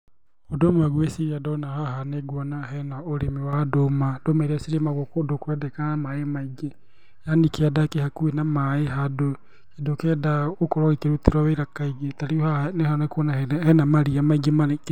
Ũndũ ũmwe ngwĩciria ndona haha nĩ nguona he na ũrĩmi wa ndũma, ndũma iria cirĩmagwo kũndũ kũrendekana maaĩ maingĩ yaani kĩanda kĩ hakuhĩ na maaĩ handũ ũkĩenda gũkorwo ikĩrutĩrwo wĩra kaingĩ. Ta rĩu haha nĩ ũkuona hena maria maingĩ